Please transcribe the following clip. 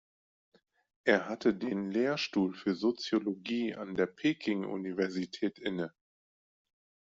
Er hatte den Lehrstuhl für Soziologie an der Peking-Universität inne.